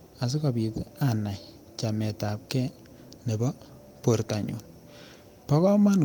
asikopit anai chametab ke nebo bortanyun. Bokamanut